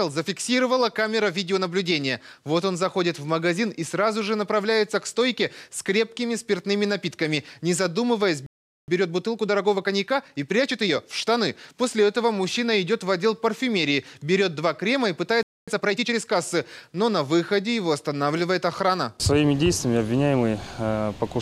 зафиксировала камера видеонаблюдения. Вот он заходит в магазин и сразу же направляется к стойке с крепкими спиртными напитками. Не задумываясь, берет бутылку дорогого коньяка и прячет ее в штаны. После этого мужчина идет в отдел парфюмерии, берет два крема и пытается пройти через кассы. Но на выходе его останавливает охрана. Своими действиями обвиняемый э,